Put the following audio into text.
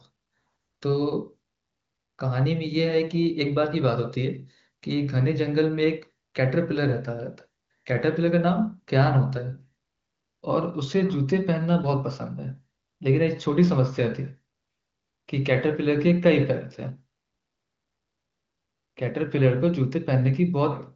तो कहानी में यह है कि एक बार की बात होती है कि घने जंगल में एक कैटरपिलर रहता रहता है कैटरपिलर का नाम क्यान होता है और उसे जूते पहनना बहुत पसंद है लेकिन एक छोटी समस्या थी कि कैटरपिलर के कई पैर थे कैटरपिलर को जूते पहनने की बहुत